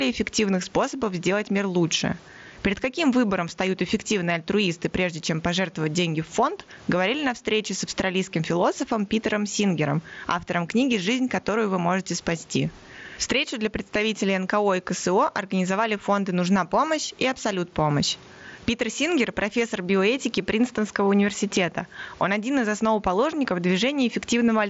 эффективных способов сделать мир лучше. Перед каким выбором встают эффективные альтруисты, прежде чем пожертвовать деньги в фонд, говорили на встрече с австралийским философом Питером Сингером, автором книги «Жизнь, которую вы можете спасти». Встречу для представителей НКО и КСО организовали фонды «Нужна помощь» и «Абсолют помощь». Питер Сингер – профессор биоэтики Принстонского университета. Он один из основоположников движения эффективного